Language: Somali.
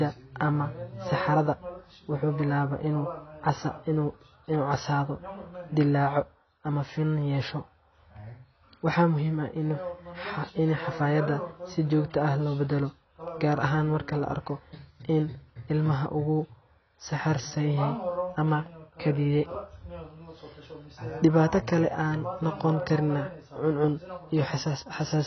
ama saxarada, wuxuu bilaabaa inuu casaado, dillaaco ama finan yeesho. Waxaa muhiim ah in xafaayadda si joogto ah loo beddelo, gaar ahaan marka la arko in ilmaha uu saxaraystay ama kaadiyay. Dhibaato kale ayaa noqon karta cuncun iyo xasaasiyad